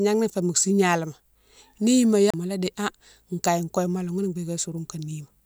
gnané fé mo signalé ma ni yimo mola di ha kaye kouye malé ghounné bigué isourou kan nima